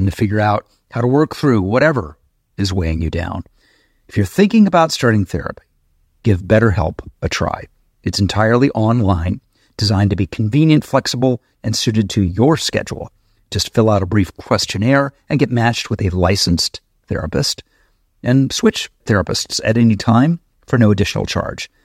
and to figure out how to work through whatever is weighing you down. If you're thinking about starting therapy, give BetterHelp a try. It's entirely online, designed to be convenient, flexible, and suited to your schedule. Just fill out a brief questionnaire and get matched with a licensed therapist. And switch therapists at any time for no additional charge.